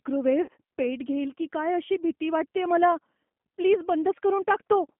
Microwave पेट घेईल की काय अशी भीती वाटतेय मला. प्लीज बंदच करून टाक तो.